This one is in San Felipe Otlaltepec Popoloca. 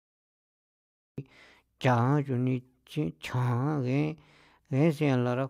chaan chujni chichjaan ngee ngee sen la